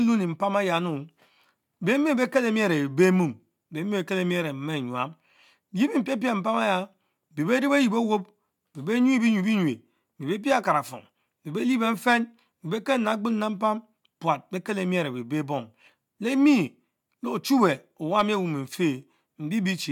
mpam eyahma beh meh bekelemie are Ebeh mom beh meh bekelemie are mom esh mi mpam ayu nyam je bach bee ne beh yiel owop, beh bee nyuch beyne bienque, ben bee pie atkarafom, ber bee liebenfen. ber bee kannu le agtens ké mpam puat beh Kelemie are bee ser bom; le mie leh Ochuweh owanie oweh mie fehh mbiebie